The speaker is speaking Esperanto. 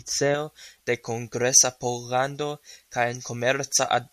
Liceo de Kongresa Pollando kaj en Komerca